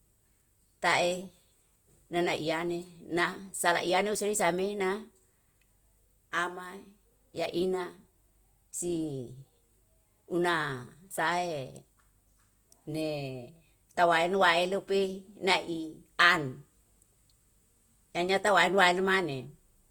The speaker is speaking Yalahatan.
nana eyane na sala iyaane usoi samina, amai yaina si una sae ne tawanu waelu pei nai'an, tanyata walu walu mane,